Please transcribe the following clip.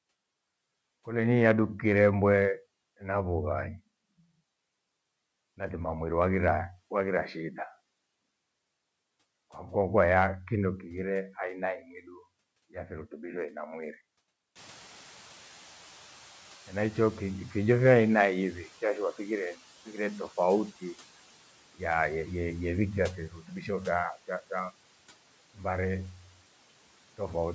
kuneheia adu kirembwe na vughai lathima mwiri waghira- waghira shida. Kwakua- kua ya kindo kighire aina inyedu ya virutubisho ena mwili. Enaicho kij- fijo vya aina iwi kashua kighire, kighire tofauti yethikia virutubisho ka- katham mbare tofauti